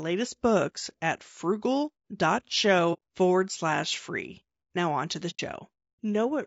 latest books at frugal.show forward slash free. Now, on to the show. Know what